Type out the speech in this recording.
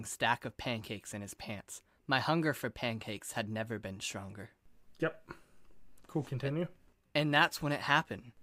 stack of pancakes in his pants. My hunger for pancakes had never been stronger. Yep. Cool, continue. And that's when it happened.